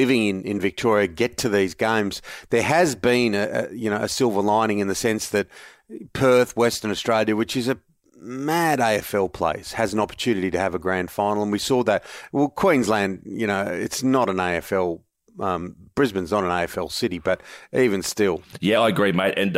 living in, in Victoria get to these games. There has been a, a, you know a silver lining in the sense that Perth, Western Australia, which is a mad AFL place has an opportunity to have a grand final, and we saw that. Well, Queensland, you know, it's not an AFL. Um, Brisbane's not an AFL city, but even still, yeah, I agree, mate. And